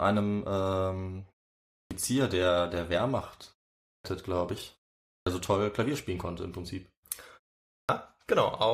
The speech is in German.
einem ähm, Offizier der der Wehrmacht gerettet, glaube ich, er so toll Klavier spielen konnte im Prinzip. Ja, Genau, auch